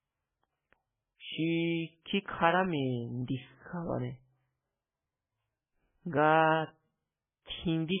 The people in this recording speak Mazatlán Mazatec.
xi kjíkjará mi̱e̱ ndi̱ja̱ba̱ne̱ nga tjin ndíja̱